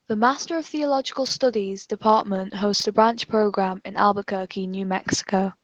The Master of Theological Studies department hosts a branch program in Albuquerque, New Mexico.